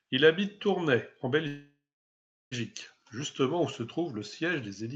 Il habite Tournai, en Belgique, justement où se trouve le siège des